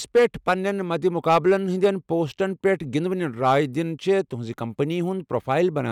پٮ۪ٹھ پنٛنیٚن مدِ مٖقابلن ہِنٛدین پوسٹن پیٹھ گِندوٕنہِ راے دِنہِ چھے٘ تٗہنزِ كمپنی ہٗند پروفایل